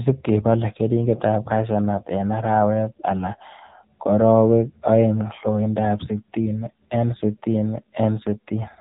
Kisib kebole keringoikab cashew nut en arawet ala koorowek oeng' loindab sitin en sitini en sitini